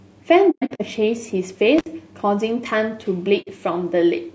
Fan then purchase his face causing Tan to bleed from the lip